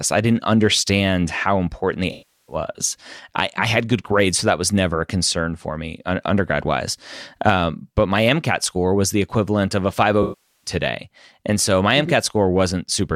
I didn't understand how important the was. I, I had good grades, so that was never a concern for me un- undergrad wise. Um, but my MCAT score was the equivalent of a 502 today. And so my MCAT mm-hmm. score wasn't super